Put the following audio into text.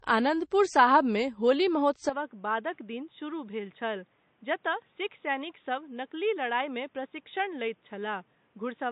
आनन्दपुर साहबमे होली महोत्सवक बादक दिन शुरू भेल छल, जतय सिख सैनिकसभ नकली लड़ाईमे प्रशिक्षण लैत छलाह, घुड़सवारी,